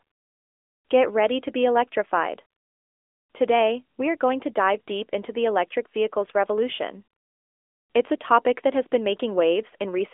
Get ready to be electrified. Today, we are going to dive deep into the electric vehicles revolution. It's a topic that has been making waves in recent